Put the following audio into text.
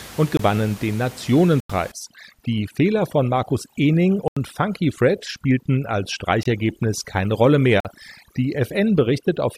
und gewannen den Nationenpreis. Die Fehler von Markus Ening und Funky Fred spielten als Streichergebnis keine Rolle mehr. Die FN berichtet auf